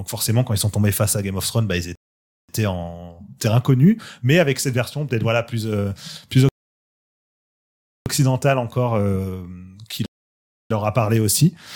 Donc forcément, quand ils sont tombés face à Game of Thrones, bah, ils étaient en terrain connu, mais avec cette version peut-être voilà plus euh, plus occidental encore euh, qui leur a parlé aussi.